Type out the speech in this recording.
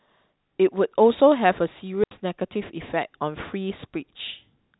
it would also have a serious negative effect on free speech